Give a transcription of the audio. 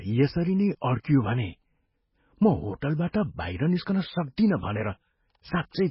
यसरी नै अड्कियो भने म होटलबाट बाहिर निस्कन सक्दिनँ भनेर साँच्चै